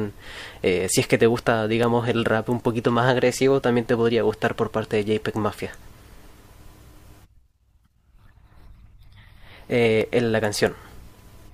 Eh, si es que te gusta, digamos, el rap un poquito más agresivo, también te podría gustar por parte de JPEG Mafia eh, en la canción.